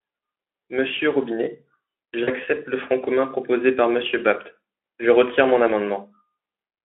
Monsieur Robinet ?… J’accepte le front commun proposé par Monsieur Bapt ! Je retire mon amendement.